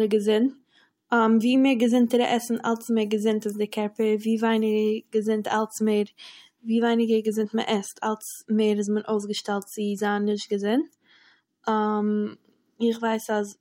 דער געזונט, ווי מער געזונטערער עסן אלץ מער געזונט איז די קערפער, ווי ווייניגער געזונט אלץ מער ווי ווייניגער געזונט מ'עסט אלץ מער איז מען אויסגעשטעלט צו זיין נישט געזונט, איך ווייס אז